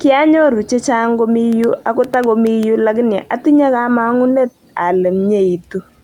Kianyoru chechaang komi yu ako tago mi yu lakini atinye kamang'unet ale myeitu